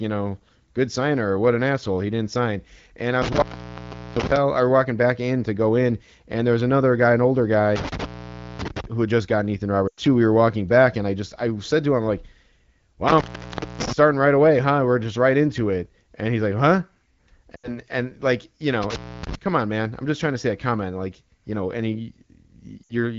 you know, good signer or what an asshole he didn't sign and i hotel or walking back in to go in and there was another guy an older guy who had just gotten Ethan Roberts too. We were walking back, and I just I said to him like, "Wow, starting right away, huh? We're just right into it." And he's like, "Huh?" And and like you know, come on, man. I'm just trying to say a comment, like you know, any your